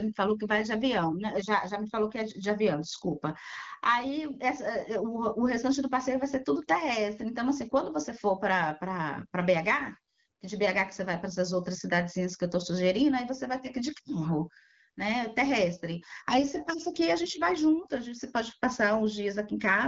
me falou que vai de avião, né? Já, já me falou que é de, de avião, desculpa. Aí essa- eh, o, o restante do passeio vai ser tudo terrestre. Então, assim, quando você for para para BH, que de BH que você vai para essas outras cidadezinhas que eu estou sugerindo, aí você vai ter que ir de carro, né? Terrestre. Aí você passa aqui e a gente vai junto. A gente, você pode passar uns dias aqui em casa,